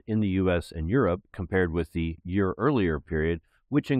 in the US and Europe compared with the year earlier period, which